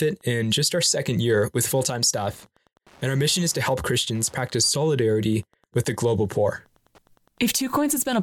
in just our second year with full time staff, and our mission is to help Christians practice solidarity with the global poor. If Two Coins has been a